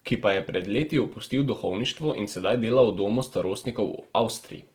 ki pa je pred leti opustil duhovništvo in sedaj dela v domu starostnikov v Avstriji.